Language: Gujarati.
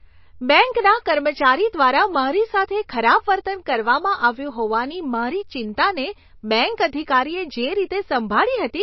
બેંકના કર્મચારી દ્વારા મારી સાથે ખરાબ વર્તન કરવામાં આવ્યું હોવાની મારી ચિંતાને, બેંક અધિકારીએ જે રીતે સંભાળી હતી,